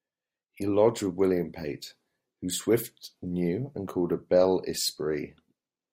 He lodged with William Pate, whom Swift knew and called a ""bel esprit"".